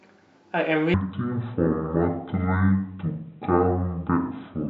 I Am waiting For to Come Back from